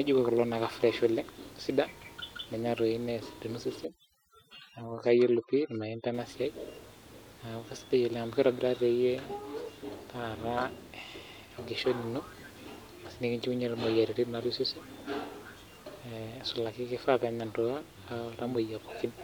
ken'gejuko kulo akeyie naa freah oleng' Sidai eninya nesidanu osesen neeku kayiolo ena siai naa sidai oleng amu kitobirari keyie taata nekinjiunye imuoyiaritin natii osesen aisulaki iltamuoyia pookin